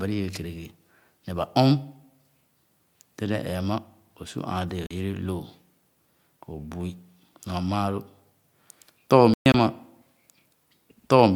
bari i wēē kerè ghi, ne ba ɔm, dɛnɛ ee’a ama, o’su aan déé o’yere lòò, o’bui nua maalō Tōrmiu ama, tormii